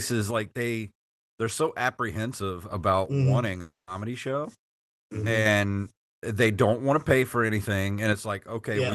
places like they they're so apprehensive about mm-hmm. wanting comedy show, mm-hmm. and they don't want to pay for anything. And it's like, okay, yeah. well,